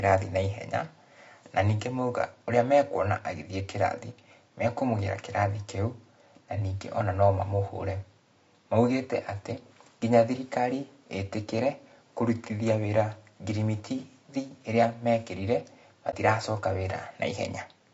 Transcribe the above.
kĩrathi naihenya, na ningĩ mauga, ũrĩa mekuona agĩthiĩ kĩrathi, nĩ mekũmũgĩra kĩrathi kĩu, na ningĩ ona no mamũhũre. Maugĩte atĩ, kinya thirikari ĩtĩkĩre kurutithia wĩra ngirimitithi ĩrĩa mekĩrire, matiracoka wĩra naihenya.